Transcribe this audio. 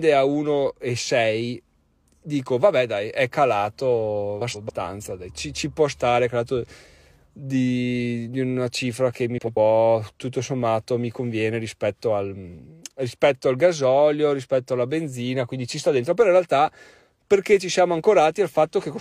a 1,6 dico vabbè dai è calato abbastanza dai, ci, ci, può stare è calato di, di, una cifra che mi può tutto sommato mi conviene rispetto al, rispetto al gasolio rispetto alla benzina quindi ci sta dentro però in realtà perché ci siamo ancorati al fatto che